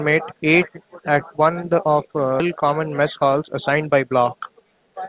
inmate ate at one of common mess halls, assigned by block.